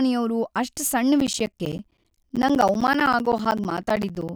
ಮನೆಯವ್ರು ಅಷ್ಟ್ ಸಣ್ ವಿಷ್ಯಕ್ಕೆ ನಂಗ್ ಅವ್ಮಾನ ಆಗೋ ಹಾಗ್‌ ಮಾತಾಡಿದ್ದು